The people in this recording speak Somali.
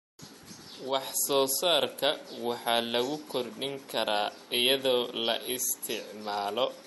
Wax-soo-saarka waxa lagu kordhin karaa iyadoo la isticmaalo